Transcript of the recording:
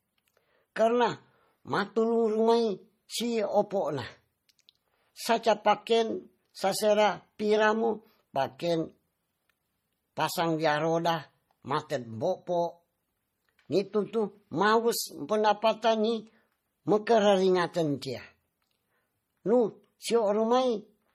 karna ma tunu rumai sio opo ona sa ca paken sa sera pira mo paken pasang wia roda maten bopo nitu tu mawus mpendapatan ni me kereringaten cia nu sio o romai